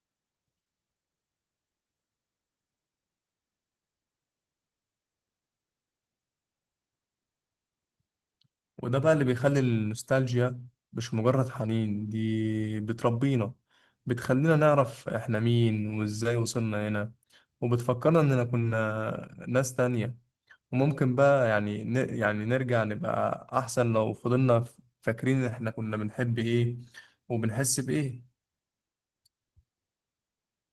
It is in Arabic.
وده بقى اللي بيخلي النوستالجيا مش مجرد حنين دي بتربينا بتخلينا نعرف احنا مين وازاي وصلنا هنا وبتفكرنا اننا كنا ناس تانية وممكن بقى يعني ن... يعني نرجع نبقى احسن لو فضلنا ف- فاكرين احنا كنا بنحب ايه وبنحس بايه